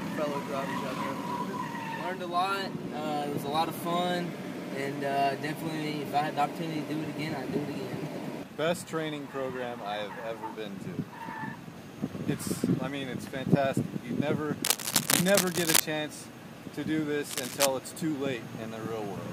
fellow drivers out there. Learned a lot. Uh, it was a lot of fun, and uh, definitely, if I had the opportunity to do it again, I'd do it again. Best training program I have ever been to. It's, I mean, it's fantastic. You never you never get a chance to do this until it's too late in the real world.